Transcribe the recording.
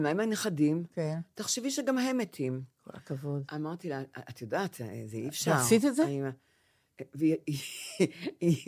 ומה עם הנכדים? כן. תחשבי שגם הם מתים. כל הכבוד. אמרתי לה, את יודעת, אה, זה אי אפשר. עשית את זה? והיא